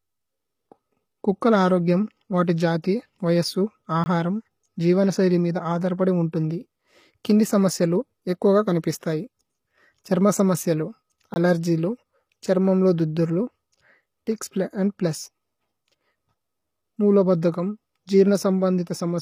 കുക്കല് ആരോഗ്യമ് വാതി ജാതി വയസു ആഹരമ്। ജീവനസയലി മിഥ ആധര്പദി ഉന്ഥുന്ധി। കിന്ദി സമസയലു ഏക്കോഗ കനിപിസ്തയി ഛര്മ। സമസയലു അലേര്ജിലു ഛര്മമ്ലോ ദുദ്ദുര്ലു തിച്ക്സ്। അന്ദ് പ്ലുസ് മൂലോ ബദ്ദകമ് ജീരന സമ്ബന്ദിഥ।